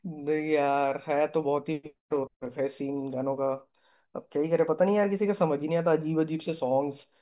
नहीं यार है तो बहुत ही हो रखा है सीन गानों का अब क्या ही करें पता नहीं यार किसी का समझ ही नहीं आता अजीब अजीब से सॉन्ग्स